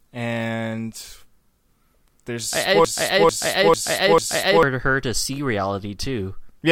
and there's. I, I for her to see reality too.